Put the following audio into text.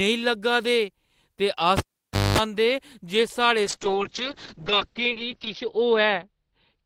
नेईं लग्गा दे ते अस चांह्‌दे जे साढ़े स्टोर च गाह्कें गी किश होऐ।